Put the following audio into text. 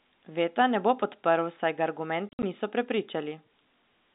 Veta ne bo podprl, saj ga argumenti niso prepričali.